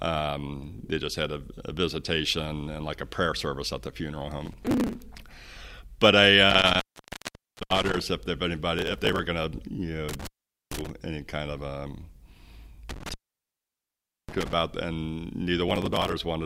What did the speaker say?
Um, they just had a, a, visitation and like a prayer service at the funeral home. Mm-hmm. But I if if anybody if they were gonna you know any kind of um, about, and neither one of the daughters wanted